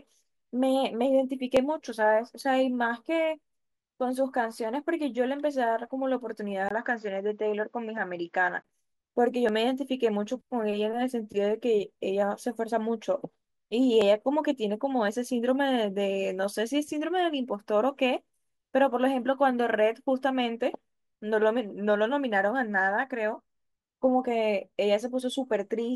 me, me identifiqué mucho, ¿sabes? O sea, y más que con sus canciones, porque yo le empecé a dar como la oportunidad a las canciones de Taylor con Miss Americana. Porque yo me identifiqué mucho con ella en el sentido de que ella se esfuerza mucho. Y ella como que tiene como ese síndrome de, de- no sé si es síndrome del impostor o qué, pero por ejemplo, cuando Red justamente no lo, no lo nominaron a nada, creo. Como que ella se puso súper